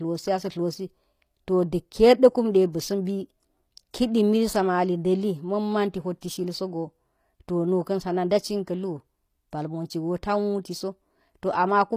dlllosi a sa̱ dllosi to da ker de kunde ba̱ sa̱ mbi kidi milsa mali ndali man ti hot zhle so go to nu kan san nda cin ka lu bal minci go to wutiso to ama